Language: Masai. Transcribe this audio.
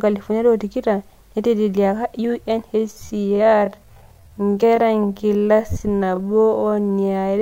loonkalifuni are otikitam, neiteleliaaka UNHCR inkera enkilasi nabo woniare